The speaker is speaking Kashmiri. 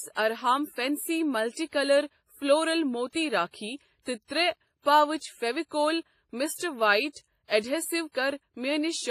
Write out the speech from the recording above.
ارہام fancy multi colour floral moti rakhi تہٕ ترٛے pouch Fevicol Mr White adhesive کَر میٲنِس